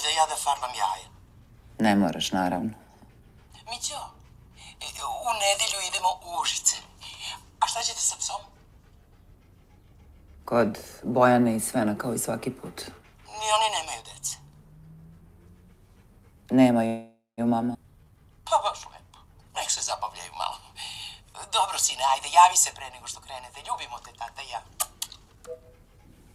valjda ja da farbam jaja. Ne moraš, naravno. Mićo, e, e, u nedelju idemo u užice. A šta ćete sa psom? Kod Bojane i Svena, kao i svaki put. Ni oni nemaju dece. Nemaju, mama. sine, ajde, javi se pre nego što krenete. Da ljubimo te, tata i ja.